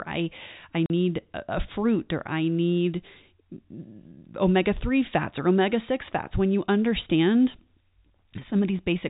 I, I need a, a fruit, or I need omega 3 fats or omega 6 fats. When you understand some of these basic